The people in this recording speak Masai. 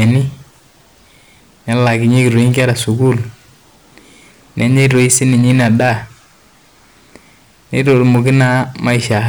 nelaakinyeki nkera sukul nenyai sinye inadaa netumoki na maisha